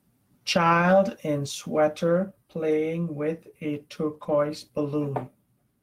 Child in sweater playing with a turquoise balloon.